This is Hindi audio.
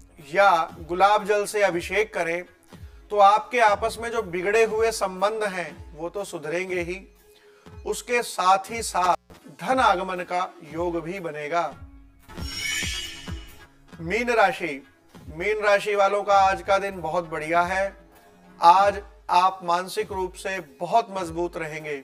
या गुलाब जल से अभिषेक करें तो आपके आपस में जो बिगड़े हुए संबंध हैं वो तो सुधरेंगे ही उसके साथ ही साथ धन आगमन का योग भी बनेगा मीन राशि मीन राशि वालों का आज का दिन बहुत बढ़िया है आज आप मानसिक रूप से बहुत मजबूत रहेंगे